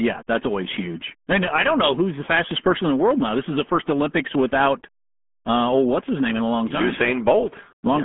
yeah, that's always huge. And I don't know who's the fastest person in the world now. This is the first Olympics without, uh, oh, what's his name in a long time? Usain Bolt. Long yeah.